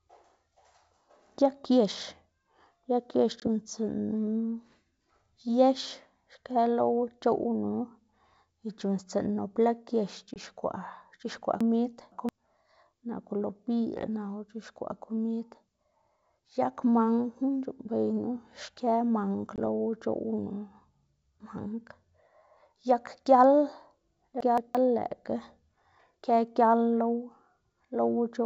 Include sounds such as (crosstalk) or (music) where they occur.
(noise) yag yex, yag yex c̲h̲uꞌnntsima, yex xkë lowu c̲h̲oꞌwnu y c̲h̲uꞌnnstsiꞌnnu blag yex c̲h̲ixkwaꞌ c̲h̲ixkwaꞌ komid, naku lo biꞌl naku or c̲h̲ixkwaꞌ komid. Yag mangna c̲h̲uꞌnnbeynu xkë mang lowu c̲h̲oꞌwnu mang. Yag gial yag gial lëꞌkga xkëꞌ gial lowu lowu